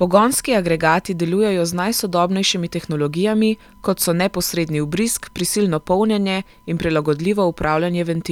Pogonski agregati delujejo z najsodobnejšimi tehnologijami, kot so neposredni vbrizg, prisilno polnjenje in prilagodljivo upravljanje